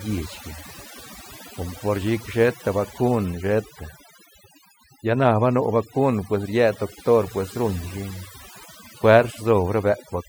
llichga com por chic sheta vacun sheta lla na ba nu vacun pues riet doctor pues ruñ shi fuers rsob ra beuk